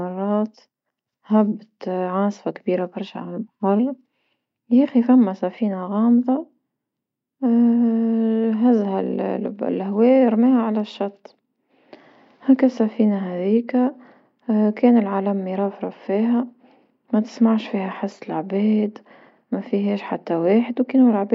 المرات هبت عاصفة كبيرة برشا عالبح، ياخي فما سفينة غامضة هزها الهوا رميها على الشط، هاكا السفينة هاذيكا كان العلم يرفرف فيها ما تسمع فيها حاسة العباد ما فيهاش حتى واحد وكانو العباد